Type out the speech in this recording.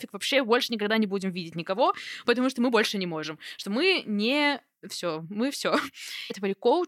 вообще больше никогда не будем видеть никого, потому что мы больше не можем. Что мы не все, мы все. посоветовали коуча.